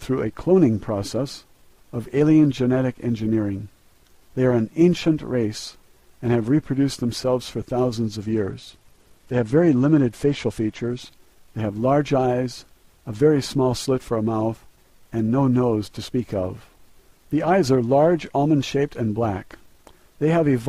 through a cloning process of alien genetic engineering. They are an ancient race and have reproduced themselves for thousands of years. They have very limited facial features. They have large eyes, a very small slit for a mouth, and no nose to speak of. The eyes are large, almond-shaped, and black. They have